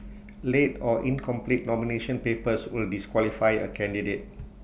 late or incomplete nomination papers will disqualify A candidate